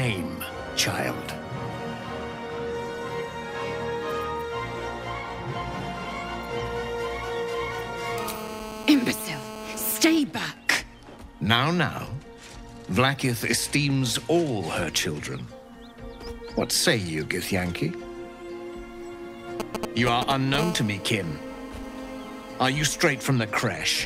name, child. Imbecile, stay back. Now, now. Vlaakith esteems all her children. What say you, Githyanki? You are unknown to me, kin. Are you straight from the crash?